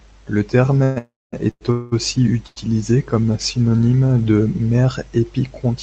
Le terme est aussi utilisé comme synonyme de mer épicontinentale.